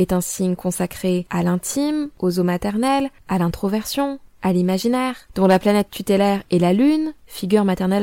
est un signe consacré à l'intime, aux eaux maternelles, à l'introversion, à l'imaginaire, dont la planète tutélaire est la Lune, figure maternelle